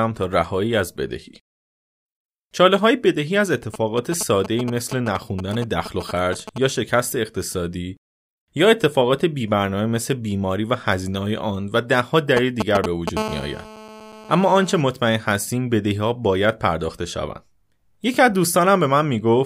تا رهایی از بدهی چاله های بدهی از اتفاقات ساده مثل نخوندن دخل و خرج یا شکست اقتصادی یا اتفاقات بی برنامه مثل بیماری و هزینه های آن و دهها دلیل دیگر به وجود می آید. اما آنچه مطمئن هستیم بدهی ها باید پرداخته شوند. یکی از دوستانم به من می گفت